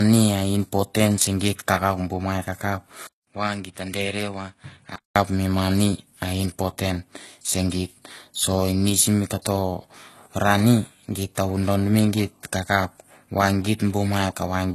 mani a important se geit kakauk bu mai kakauk va gi ta derie ba akap mi nani a important se geit. So imi sim koto ran i git ta vodonme geit kakauk va geit bu mai kava